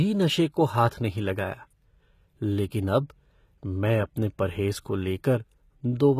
नशे को हाथ नहीं लगाया, लेकिन अब मैं अपने परहेज़ को लेकर दोबारा